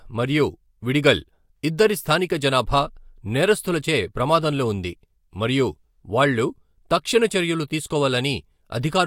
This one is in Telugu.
మరియు విడిగల్, ఇద్దరి స్థానిక జనాభా నేరస్థులచే ప్రమాదంలో ఉంది మరియు వాళ్ళు తక్షణ చర్యలు తీసుకోవాలని